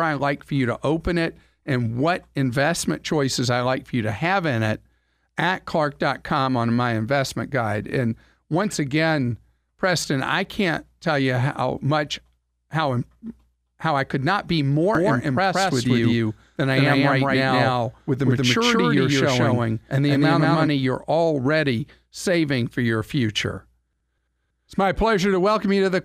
I like for you to open it and what investment choices I like for you to have in it at clark.com on my investment guide. And once again, Preston, I can't tell you how much how how I could not be more impressed with you than I am right now with the maturity you're showing and the amount of money you're already saving for your future. It's my pleasure to welcome you to the